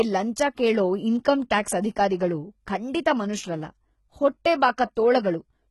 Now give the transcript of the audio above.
ಲಂಚ ಕೇಳೋ income tax ಅಧಿಕಾರಿಗಳು ಖಂಡಿತ ಮನುಷ್ರಲ್ಲ.. ಹೊಟ್ಟೆಬಾಕ ತೋಳಗಳು!